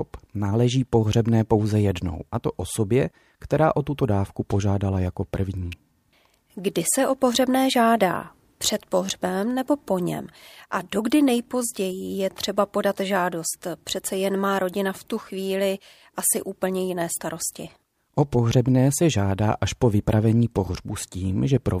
náleží pohřebné pouze jednou, a to osobě, která o tuto dávku požádala jako první. Kdy se o pohřebné žádá? Před pohřbem nebo po něm? A dokdy nejpozději je třeba podat žádost? Přece jen má rodina v tu chvíli asi úplně jiné starosti. O pohřebné se žádá až po vypravení pohřbu s tím, že pro